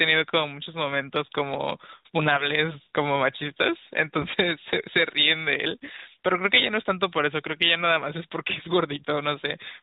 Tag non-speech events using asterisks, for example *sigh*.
tenido como muchos momentos como funables, como machistas, *laughs* entonces se, se ríen de él, pero creo que ya no es tanto por eso, creo que ya nada más es porque es gordito, no sé,